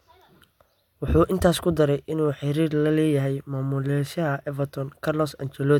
Wuxuu intaas ku daray inuu xiriir la leeyahay maamulayaasha Everton Carlo Ancelotti